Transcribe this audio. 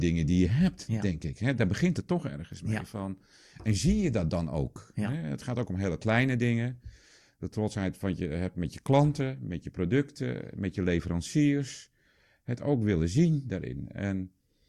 dingen die je hebt, denk ik. Hè, daar begint het toch ergens mee. Van, en zie je dat dan ook? Het gaat ook om hele kleine dingen. De trotsheid van je hebt met je klanten, met je producten, met je leveranciers. Het ook willen zien daarin. En